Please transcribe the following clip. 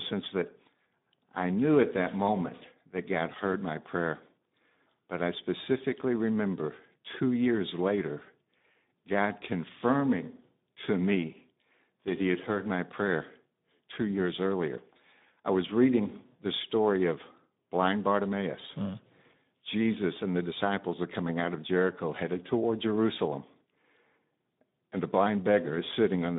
sense that I knew at that moment that God heard my prayer, but I specifically remember two years later, God confirming to me that He had heard my prayer two years earlier. I was reading the story of blind Bartimaeus. Mm. Jesus and the disciples are coming out of Jericho, headed toward Jerusalem, and the blind beggar is sitting on the